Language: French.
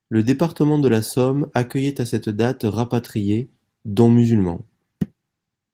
Le département de la Somme accueillait à cette date rapatriés, dont musulmans.